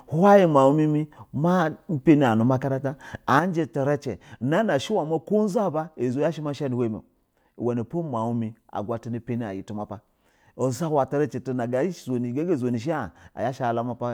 hoin ipanɛ in numa karata a jin tiricɛ. Ko haw ka zasa ba a zuya zha shɛ ma sha nu hin mɛ uwɛ na po mau mɛ agwatana pani a iyɛ tuma pa uzawa tiricɛ tu na gaga zunɛ shɛ in a zha shɛ a la